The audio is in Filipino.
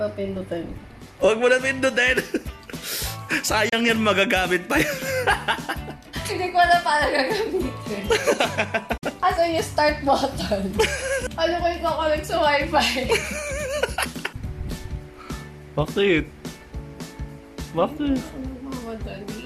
ba pindutin? Huwag mo na pindutin! Sayang yan, magagamit pa yan. Hindi ko na paano gagamitin. As yung start button. ano ko yung kakamit sa wifi? Bakit? Bakit?